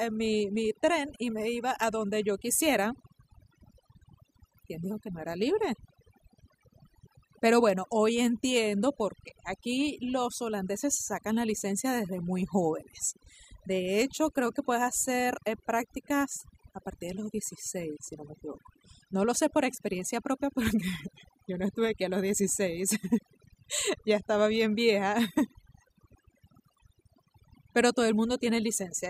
eh, mi, mi tren y me iba a donde yo quisiera, ¿quién dijo que no era libre? Pero bueno, hoy entiendo por qué. Aquí los holandeses sacan la licencia desde muy jóvenes. De hecho, creo que puedes hacer eh, prácticas a partir de los 16, si no me equivoco. No lo sé por experiencia propia porque yo no estuve aquí a los 16. ya estaba bien vieja. Pero todo el mundo tiene licencia